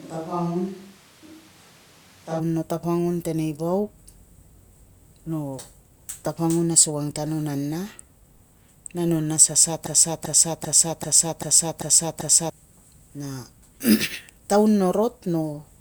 tapangun, taun no tapangun teneivauk no tapangun asukang ta no nana, na no nas a sa Na taun no rot, no